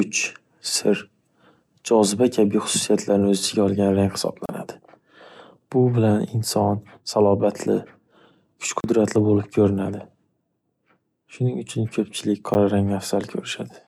Kuch, Sir, Joziba kabi xususiyatlarni o‘z ichiga olgan rang hisoblanadi. Bu bilan inson salobatli kuch qudratli bo‘lib ko‘rinadi. Shuning uchun ko‘pchilik qora rangni afzal ko‘rishadi.